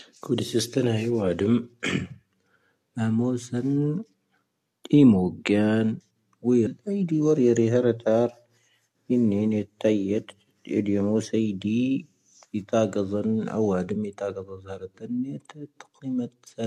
ⴽⵓⴷⵉⵙⵉⵙⵜⴰⵏⴰ ⵀⴻⵡⴰⴷⵓⵎ. ⵎⴰⵎoⵣⴰⵏ. ⴻⵎooⴳⵊⴰⵏ. ⵡⴻⵀⴰⵔⴰ ⴰⵉⴷⵉ ⵡⴰⵔⵉⵔⵉⵀⴰⵔⴰⵜⴰⵔ. ⵉⵏⵏⴻ ⵏⵉⵜⴰⵢⴻⵜ. ⴻⴷⵢⴻⵎooⵙ ⴰⵉⴷⵉ. ⵜⴳⴰⵣⴰⵏ. ⴰⵡⴰⴷⵓⵎ ⵜⴳⴰⵣⴰⵏ ⵣⴰⵔⴰⵜⴰⵏ. ⵏⵉⵜⴰⵜⵇⵉⵎⴰⵜ. ⵙⴰⵏ